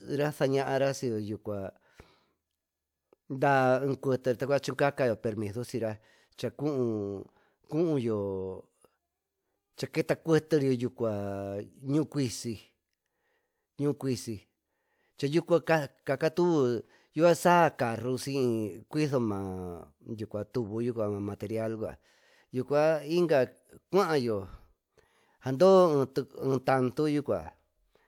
saañaara siyo tacua daecueterio cacayo permiso siyra chacuuyo cha keta cueterio ñuu cuisy yucua catuviyo yucua saa carro saa cuiso tuvo yuca material yucua cuaayo saadoyo etanto.